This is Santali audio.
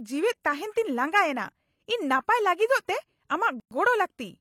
ᱡᱤᱣᱮᱫ ᱛᱟᱦᱮᱸᱱ ᱛᱮᱧ ᱞᱟᱸᱜᱟᱭᱮᱱᱟ ! ᱤᱧ ᱱᱟᱯᱟᱭ ᱞᱟᱹᱜᱤᱫᱚᱜ ᱛᱮ ᱟᱢᱟᱜ ᱜᱚᱲᱚ ᱞᱟᱹᱠᱛᱤᱼᱟ !